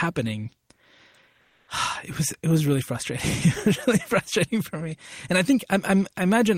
happening. It was it was really frustrating. it was really frustrating for me, and I think I'm, I'm I imagine